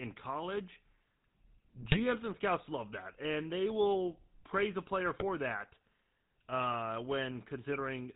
in college, GMs and scouts love that, and they will praise a player for that uh, when considering